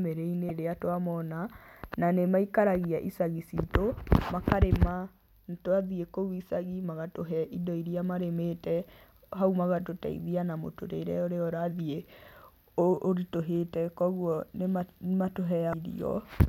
bamĩrĩ-inĩ rĩrĩa twamona na nĩmaikaragia icagi citũ, makarĩma, na twathiĩ kũu icagi magatũhe indo iria marĩmĩte, hau magatũteithia na mũtũrĩre ũrĩa ũrathiĩ ũritũhĩte koguo nĩmatũheaga irio.